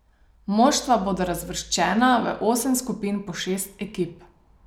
Moštva bodo razvrščena v osem skupin po šest ekip.